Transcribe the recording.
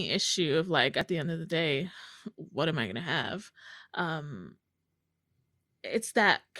issue of like at the end of the day, what am I gonna have? Um, it's that